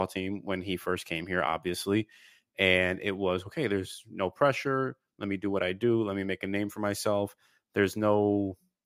team when he first came here, obviously. And it was okay. There's no pressure. Let me do what I do. Let me make a name for myself. There's no,